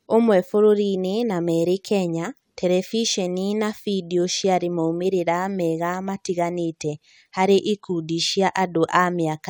( ũmwe bũrũri-inĩ na merĩ Kenya), Terebiceni na bindio ciarĩ moimĩrĩra mega matiganĩte harĩ ikundi cia andũ a mĩaka